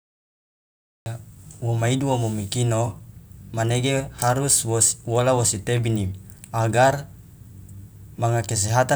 okia woma idu womomikino manege harus wola wosi tebini agar manga kesehatan